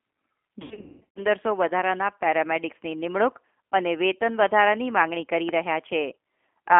union પંદરસો વધારાના પેરામેડિક્સની નિમણૂક અને વેતન વધારાની માંગણી કરી રહ્યા છે આ